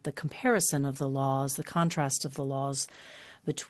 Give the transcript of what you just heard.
the comparison of the laws the contrast of the laws between